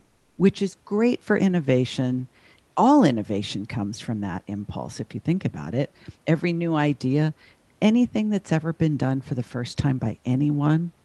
which is great for innovation all innovation comes from that impulse if you think about it every new idea anything that's ever been done for the first time by anyone